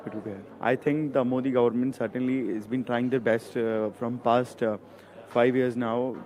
to be here. I think the Modi government certainly has been trying their best uh, from past uh, five years now